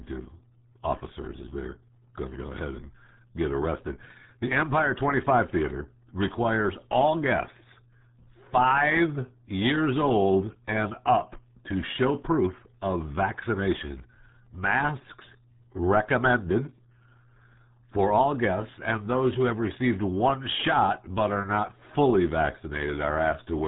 to officers as they're going to go ahead and get arrested. The Empire 25 Theater requires all guests five years old and up to show proof of vaccination. Masks recommended for all guests, and those who have received one shot but are not fully vaccinated are asked to wear